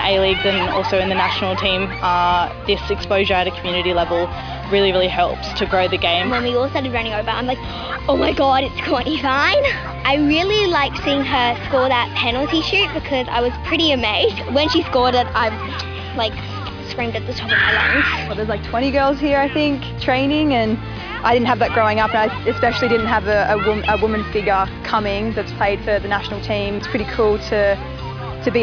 A-Leagues and also in the national team, uh, this exposure at a community level really, really helps to grow the game. When we all started running over, I'm like, oh my God, it's Cortnee Vine. I really like seeing her score that penalty shoot because I was pretty amazed. When she scored it, I like screamed at the top of my lungs. Well, there's like 20 girls here, I think, training and I didn't have that growing up, and I especially didn't have a, a, wom a woman figure coming that's played for the national team. It's pretty cool to to be